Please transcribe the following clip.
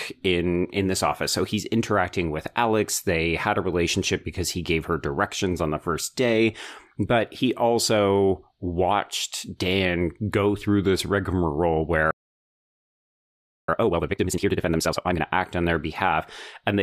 in in this office. So he's interacting with Alex. They had a relationship because he gave her directions on the first day, but he also watched Dan go through this rigmarole where, oh, well, the victim isn't here to defend themselves, so I'm going to act on their behalf. And they